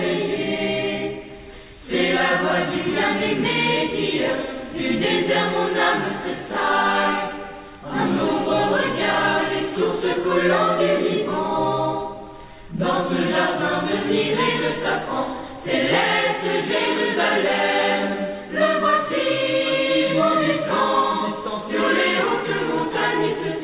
réveillé C'est la voix du bien-aimé Dieu, Tu désires mon âme très sale Un nouveau regard, Les sources coulant des Liban Dans ce jardin de mire et de safran, C'est l'Est de Jérusalem